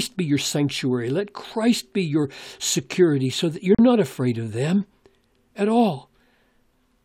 be your sanctuary. Let Christ be your security so that you're not afraid of them at all.